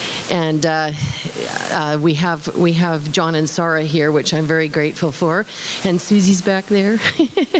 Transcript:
And uh, uh, we have we have John and Sarah here, which I'm very grateful for, and Susie's back there.